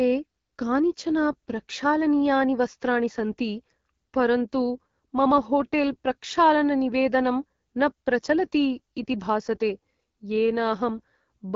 कानिचन प्रक्षालनीयानि वस्त्राणि सन्ति, परन्तु मम होटेल्प्रक्षालननिवेदनं न प्रचलति इति भासते, येन अहं